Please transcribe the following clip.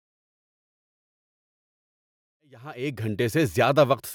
میں اتنا وقت کیوں لگ رہا ہے؟ میں یہاں ایک گھنٹے سے زیادہ وقت سے